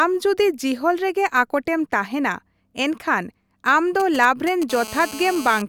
ᱟᱢ ᱡᱩᱫᱤ ᱡᱤᱦᱚᱞ ᱨᱮᱜᱮ ᱟᱠᱚᱴᱮᱢ ᱛᱟᱸᱦᱮᱱᱟ, ᱮᱱᱠᱷᱟᱱ ᱟᱢᱫᱚ ᱞᱟᱵᱷᱨᱮᱱ ᱡᱚᱛᱷᱟᱛ ᱜᱮᱢ ᱵᱟᱝ